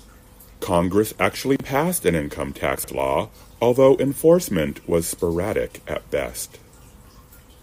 Congress actually passed an income tax law, although enforcement was sporadic at best.